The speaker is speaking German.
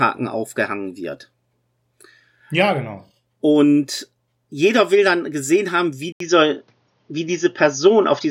aufgehangen wird. Ja, genau. Und jeder will dann gesehen haben, wie dieser, wie diese Person auf diesem